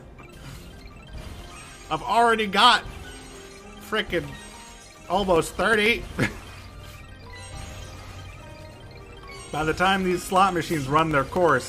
I've already got frickin' almost 30. By the time these slot machines run their course,